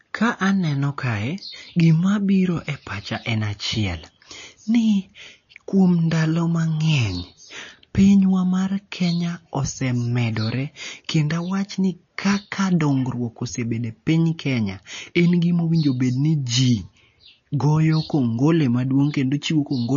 Ka aneno kae gima biro e pacha en achiel. Ni, kuom ndalo mang'eny piny wa mar Kenya osemedore kendo wach ni kaka dongruok osebedo e piny Kenya en gimowinjo bed ni ji goyo kongole maduong' kendo chiwo kongole